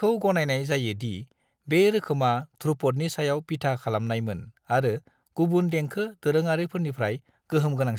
गनायनाय जायो दि बे रोखोमा ध्रुपदनि सायाव बिथा खालामनायमोन आरो गुबुन देंखो दोरोङारिफोरनिफ्राय गोहोमगोनांसिनमोन।